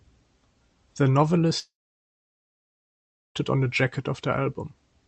The novelist on the jacket of the album.